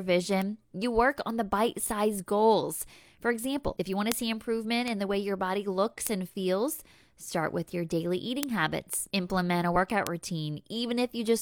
vision? You work on the bite sized goals. For example, if you want to see improvement in the way your body looks and feels, start with your daily eating habits, implement a workout routine, even if you just